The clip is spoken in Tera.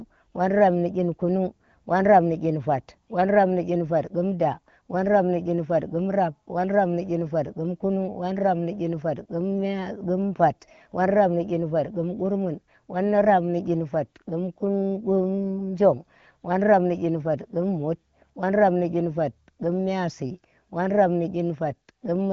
whon rap ni qim kunung. whon rap ni qin vat. whon rap in qinvat qum da, whon rap ni qinvat qum rap, whon rap ni qinvat qum vat, whon rap ni qinvat qum qurmun, whon rap ni qinvat qum mut, whon ni qinvat qum